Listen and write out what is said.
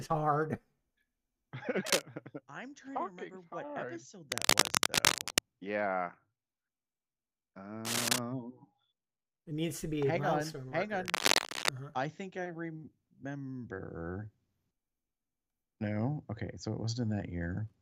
hard. I'm trying Talking to remember hard. what episode that was, though. Yeah. Um, it needs to be. Hang on. Hang on. Uh-huh. I think I remember. No. Okay. So it wasn't in that year.